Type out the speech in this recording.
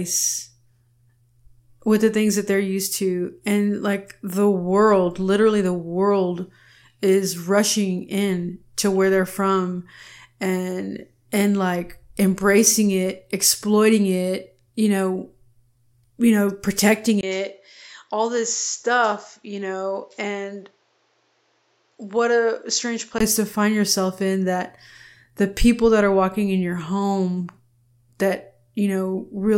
place with the things that they're used to. And like the world, literally the world is rushing in to where they're from and, and like embracing it, exploiting it, you know, you know, protecting it, all this stuff, you know, and what a strange place to find yourself in that the people that are walking in your home that you know